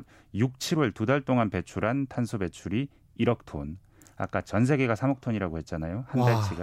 6, 7월 두 달 동안 배출한 탄소 배출이 1억 톤. 아까 전 세계가 3억 톤이라고 했잖아요. 한 달치가.